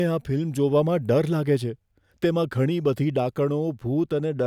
આ ફિલ્મ જોવામાં ડર લાગે છે. તેમાં ઘણી બધી ડાકણો, ભૂત અને